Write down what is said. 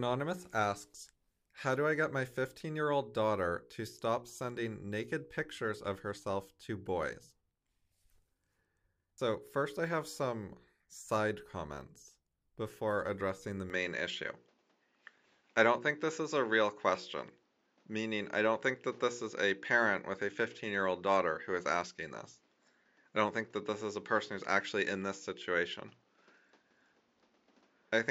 Anonymous asks, how do I get my 15 year old daughter to stop sending naked pictures of herself to boys? So, first, I have some side comments before addressing the main issue. I don't think this is a real question, meaning, I don't think that this is a parent with a 15 year old daughter who is asking this. I don't think that this is a person who's actually in this situation. I think